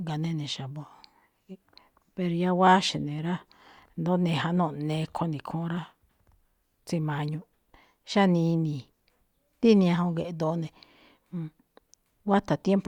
ni̱ga̱ nene̱ xa̱bo̱, pero yáá wáxe̱ ne̱ rá, ndo̱ó nijanúꞌ ne̱ nekho ne khúún rá. Tsíma̱ñuꞌ xáni ini̱i̱, díni ñajuun ge̱ꞌdoo ne̱, wátha̱ tiempo